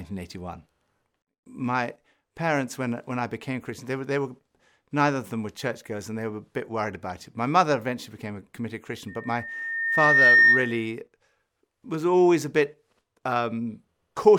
1981. My parents, when, when I became Christian, they were, they were, neither of them were churchgoers and they were a bit worried about it. My mother eventually became a committed Christian, but my father really was always a bit um,